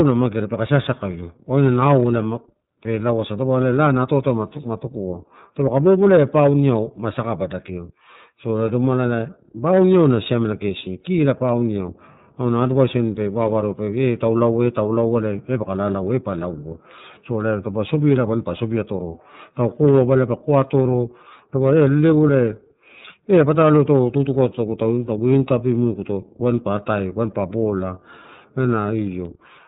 mageala peka sasakaio wain auna aupe lau asau. Dapa lao ena ato atoai ma tukua. Taupaka babolaia pau, niau ma saka badake. So domalalai bau, niau auna advice wain pe wawareoela eh taulau eh taulau, elai eh paka lalaua, pa lauo. Solaue tauba sobi atoro, tau kouba pa koa atoro dapau eh leleu, elai en patalo atoro tuktuk eguto intapimuaeguto wain pa utai, wain pa bola elana io